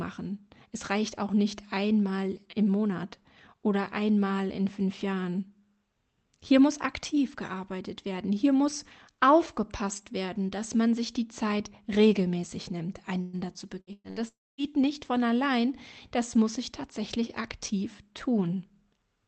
machen. Es reicht auch nicht einmal im Monat oder einmal in fünf Jahren. Hier muss aktiv gearbeitet werden. Hier muss aufgepasst werden, dass man sich die Zeit regelmäßig nimmt, einander zu begegnen. Das geschieht nicht von allein. Das muss ich tatsächlich aktiv tun.